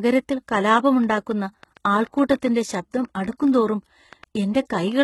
നഗരത്തിൽ കലാപമുണ്ടാക്കുന്ന ആൾകൂട്ടത്തിന്‍റെ ശബ്ദം അടുക്കുംതോറും എന്‍റെ